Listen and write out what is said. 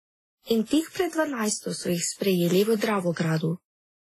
In tik pred dvanajsto so jih sprejeli v Dravogradu.